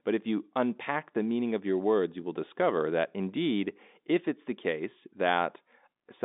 But if you unpack the meaning of your words, you will discover that indeed, if it's the case that